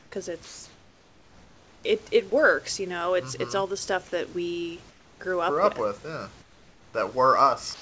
because it's. It, it works, you know. It's mm-hmm. it's all the stuff that we grew up, grew up with. with. Yeah, that were us.